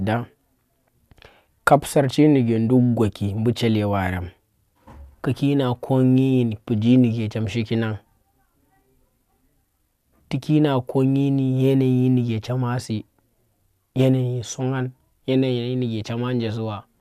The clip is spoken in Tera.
kap sarchi nduke nduk gwagwaki bu chele warem ku ki na kwanyi ndi yin piji nyem shik ngan, tiki nga konyi ndi yanayi ndike chema si yanayi son ngan yanayi ndike chema nje siwa